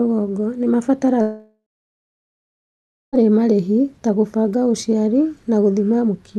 rũgongo nĩ mabataraga ũtarĩ marĩhi ta kũbanga ũciarina gũthima mũkingo